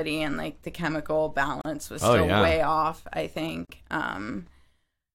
and like the chemical balance was oh, still oh, yeah. way off, I think. Um,